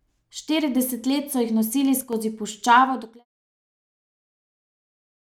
Štirideset let so jih nosili skozi puščavo, dokler niso vstopili v Sveto deželo.